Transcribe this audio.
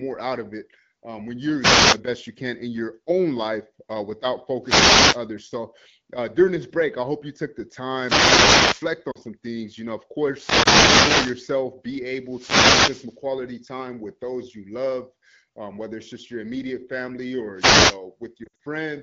more out of it um, when you're giving the best you can in your own life uh, without focusing on others. So uh, during this break, I hope you took the time to really reflect on some things. You know, of course, enjoy yourself, be able to spend some quality time with those you love, um, whether it's just your immediate family or you know with your friends.